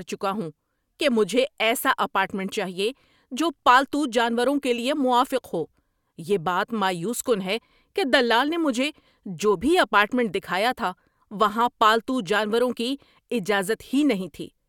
چکا ہوں کہ مجھے ایسا اپارٹمنٹ چاہیے جو پالتو جانوروں کے لیے موافق ہو۔ یہ بات مایوس کن ہے کہ دلال نے مجھے جو بھی اپارٹمنٹ دکھایا تھا وہاں پالتو جانوروں کی اجازت ہی نہیں تھی۔